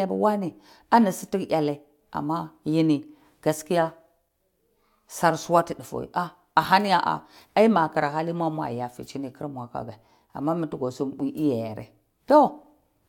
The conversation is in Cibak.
wane ani sitiga hanai ama yini gaskiya sar suwatu duge wai ai ma makra hanai mua yafacini kirmua aka geh ama mi tugo muar pwi iya yare tor